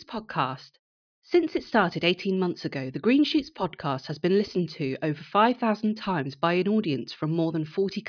podcast. Since it started 18 months ago, the Green Shoots podcast has been listened to over 5,000 times by an audience from more than 40